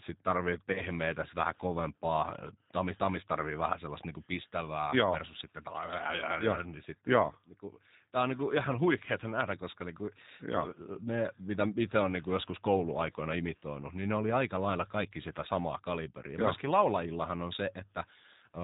sit tarvii pehmeitä, sit vähän kovempaa. Tamis, tamis tarvii vähän sellaista niin pistävää ja. versus sitten, ta- ää, ää, ää, niin sitten Joo. Niin kuin, niinku, tää on niin kuin ihan huikeaa nähdä, koska niin kuin, ne, mitä itse on niin kuin joskus kouluaikoina imitoinut, niin ne oli aika lailla kaikki sitä samaa kaliberia. Ja. Myöskin laulajillahan on se, että